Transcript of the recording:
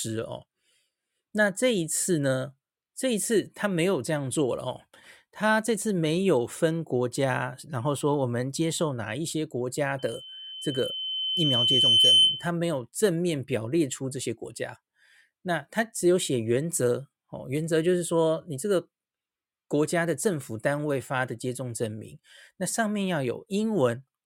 之哦。那这一次呢？这一次他没有这样做了哦。他这次没有分国家，然后说我们接受哪一些国家的这个疫苗接种证明，他没有正面表列出这些国家。那他只有写原则哦，原则就是说，你这个国家的政府单位发的接种证明，那上面要有英文